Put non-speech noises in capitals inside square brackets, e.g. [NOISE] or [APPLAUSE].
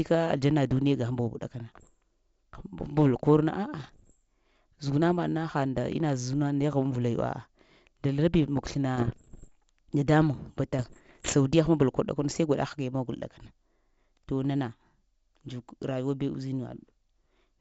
aldzanna duniya bobkɗakana [UNINTELLIGIBLE] həmbal kurkɗakana aah zugna maɗna ha nda ina zun yaghu vlayo aah drabli mun slana da damban bata saudya həmbal kur ɗakanu sai gwada hegə mogal ɗakana too nana ndzuk raywabew uzinaɗo